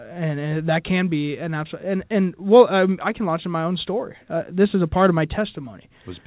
and, and, that can be an absolute and and well um, I can launch in my own story. Uh, this is a part of my testimony. Was